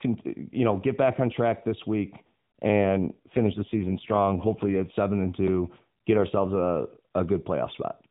you know get back on track this week and finish the season strong. Hopefully at seven and two, get ourselves a, a good playoff spot.